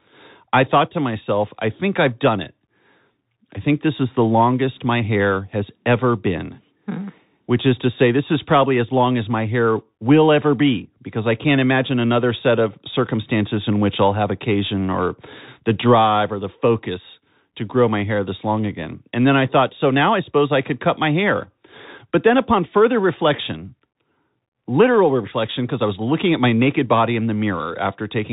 I thought to myself, I think I've done it. I think this is the longest my hair has ever been, hmm. which is to say, this is probably as long as my hair will ever be because I can't imagine another set of circumstances in which I'll have occasion or the drive or the focus to grow my hair this long again. And then I thought, so now I suppose I could cut my hair. But then upon further reflection, literal reflection, because I was looking at my naked body in the mirror after taking